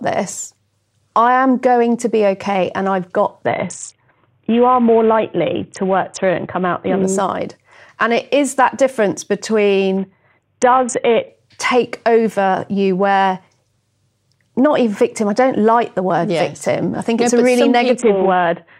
this, I am going to be okay, and I've got this, you are more likely to work through it and come out the mm. other side. And it is that difference between does it take over you where not even victim, I don't like the word yes. victim. I think yeah, it's a really negative people, word.